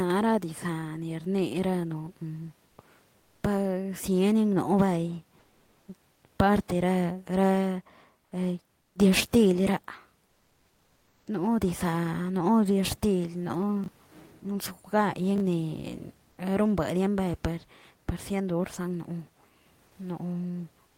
Seknara disaa ernerano pasieni nobay partera- ra de xtil yiraꞌ no dizaa no de xtil no nosonjayene erombiay dembey pe- persiando rsando, no